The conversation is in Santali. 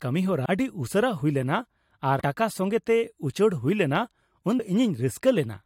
ᱠᱟᱹᱢᱤᱦᱚᱨᱟ ᱟᱹᱰᱤ ᱩᱥᱟᱹᱨᱟ ᱦᱩᱭ ᱮᱱᱟ, ᱟᱨ ᱴᱟᱠᱟ ᱥᱚᱸᱜᱮᱛᱮ ᱩᱪᱟᱹᱲ ᱦᱩᱭ ᱞᱮᱱᱟ ᱩᱱᱫᱚ ᱤᱧᱤᱧ ᱨᱟᱹᱥᱠᱟᱹ ᱞᱮᱱᱟ ᱾